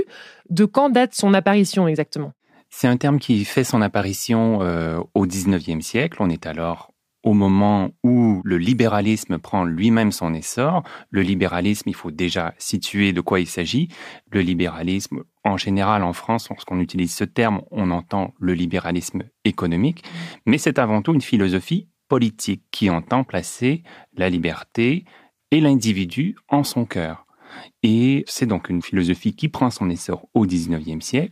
De quand date son apparition exactement C'est un terme qui fait son apparition euh, au 19e siècle. On est alors au moment où le libéralisme prend lui-même son essor, le libéralisme, il faut déjà situer de quoi il s'agit. Le libéralisme, en général en France, lorsqu'on utilise ce terme, on entend le libéralisme économique, mais c'est avant tout une philosophie politique qui entend placer la liberté et l'individu en son cœur. Et c'est donc une philosophie qui prend son essor au XIXe siècle,